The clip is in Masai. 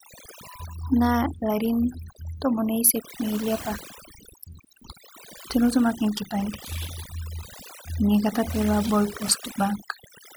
naa larin tomon oisiet meiliapa ,tunutum ake nkipade, niakata taa iloabol (cs post bank cs).